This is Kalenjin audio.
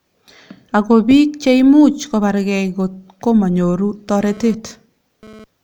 Ako bik cheimuch kobargei kotko manyoru toretet.